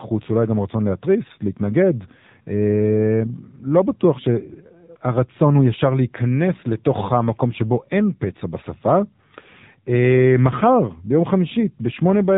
בחוץ, אולי גם רצון להתריס, להתנגד. אה, לא בטוח שהרצון הוא ישר להיכנס לתוך המקום שבו אין פצע בשפה. אה, מחר, ביום חמישי, בשמונה